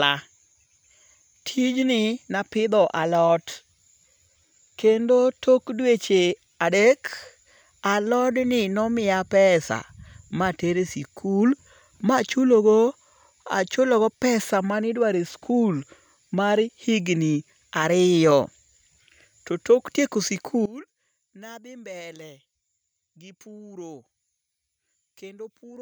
Tijni napidho alot. Kendo tok dweche adek, alod ni nomiya pesa ma atero e sikul ma achulo go pesa mane idwaro e sikul mar higni ariyo. To tok tieko sikul ne sdhi mbele gi puro. Kendo puro